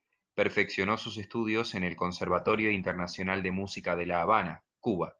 Perfeccionó sus estudios en el Conservatorio Internacional de Música de La Habana, Cuba.